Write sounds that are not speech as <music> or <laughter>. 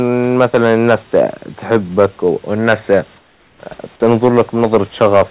إن <hesitation> مثلا الناس تحبك، والناس تنظر لك بنظرة شغف